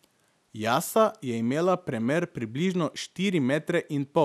Jasa je imela premer približno štiri metre in